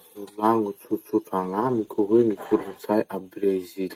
Mba volagno tsotsotra gn'amiko hoe gny kolotsay a Brezila